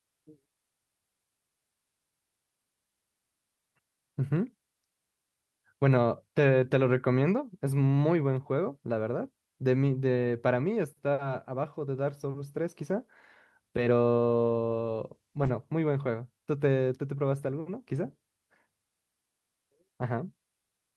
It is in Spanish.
Bueno, te, te lo recomiendo. Es muy buen juego, la verdad. De mí, de, para mí está abajo de Dark Souls tres, quizá. Pero bueno, muy buen juego. ¿Tú te, tú te probaste alguno, quizá? Ajá.